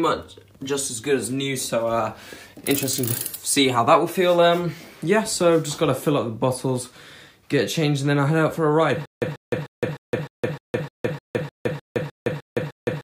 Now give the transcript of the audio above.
much just as good as new, so uh, interesting to see how that will feel. Um, yeah, so I've just gotta fill up the bottles, get changed and then I head out for a ride.